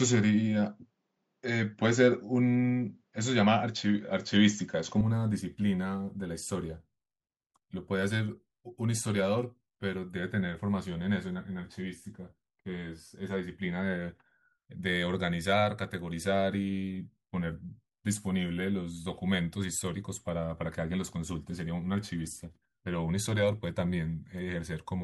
sería, eh, puede ser un, eso se llama archi- archivística, es como una disciplina de la historia. Lo puede hacer un historiador, pero debe tener formación en eso, en, en archivística, que es esa disciplina de, de organizar, categorizar y poner disponible los documentos históricos para, para que alguien los consulte. Sería un archivista. Pero un historiador puede también eh, ejercer como,